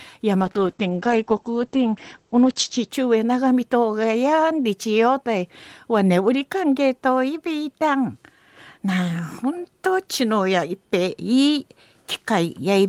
yamatoten gaikokuten unuchichichue nagamitogayan dichiyote waneurikangeto ibitan na honto chinoya itte i kikai ya